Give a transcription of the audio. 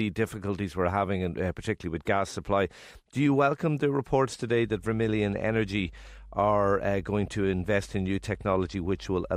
the difficulties we're having, and uh, particularly with gas supply, do you welcome the reports today that Vermilion Energy are uh, going to invest in new technology which will